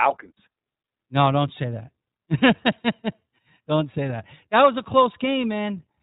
Falcons. No, don't say that. don't say that. That was a close game, man.